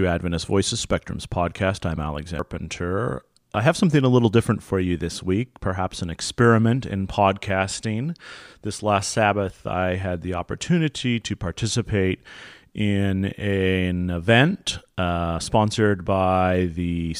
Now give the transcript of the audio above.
Adventist Voices Spectrum's podcast. I'm Alexander Carpenter. I have something a little different for you this week, perhaps an experiment in podcasting. This last Sabbath, I had the opportunity to participate in an event uh, sponsored by the